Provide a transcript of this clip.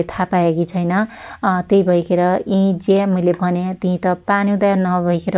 था लपायाकी छैन तै भैखेर यि ज्या मुईले भन्या ति त पानिउदा नभैखेर